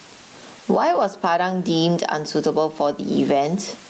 why was Padang deemed unsuitable for the event